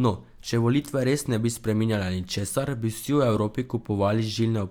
No, če volitve res ne bi spreminjale ničesar, bi vsi v Evropi kupovali žilne